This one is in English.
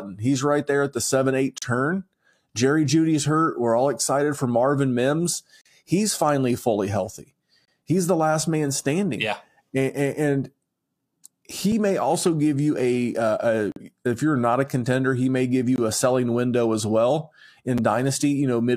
He's right there at the seven eight turn. Jerry Jeudy's hurt. We're all excited for Marvin Mims. He's finally fully healthy. He's the last man standing. Yeah. and, and he may also give you a, uh, a, if you're not a contender, he may give you a selling window as well in dynasty. You know,